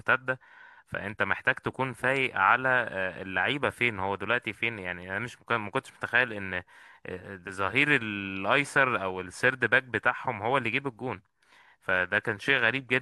المرتده فانت محتاج تكون فايق على آه، اللعيبه فين هو دلوقتي فين يعني انا مش مك- ما كنتش متخيل ان آه، ظهير الايسر او السيرد باك بتاعهم هو اللي يجيب الجون فده كان شيء غريب